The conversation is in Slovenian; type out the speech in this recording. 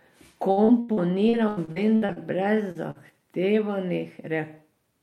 Komponiram, vendar brez zahtevanih